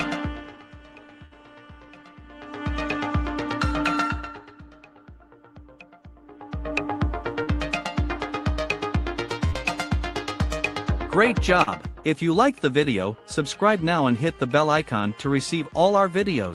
Great job! If you liked the video, subscribe now and hit the bell icon to receive all our videos.